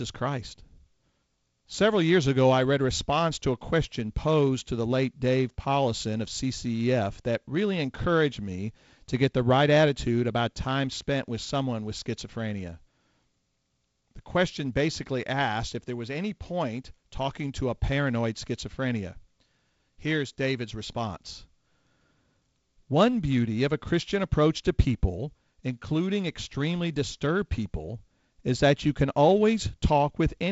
Christ. Several years ago, I read a response to a question posed to the late Dave Powlison of CCEF that really encouraged me to get the right attitude about time spent with someone with schizophrenia. The question basically asked if there was any point talking to a paranoid schizophrenia. Here's David's response One beauty of a Christian approach to people including extremely disturbed people, is that you can always talk with